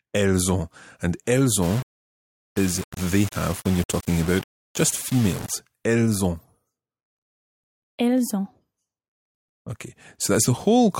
elles ont. And elles ont is they have when you're talking about just females. Elles ont. Elles ont. Okay, so that's the whole